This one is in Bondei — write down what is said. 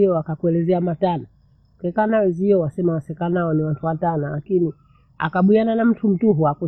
wakakuelezea matani. Kwekaa na wenzio wasema waseka nao ni watu watana lakini akabwiha na mtu mtuhuwako